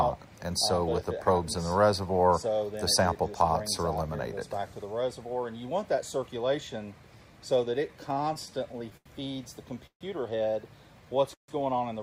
pot. And uh, so uh, with the probes happens, in the reservoir, so the sample it pots are eliminated. Back to the reservoir, and you want that circulation so that it constantly feeds the computer head what's going on in the